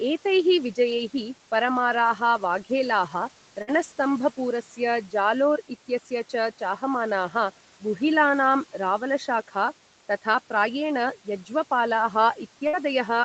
एतैः विजयैः परमाराः, वाघेलाः, रणस्तम्भपुरस्य जालोर् इत्यस्य च चाहमानाः, गुहिलानां रावलशाखा, तथा प्रायेण यज्वपालाः इत्यादयः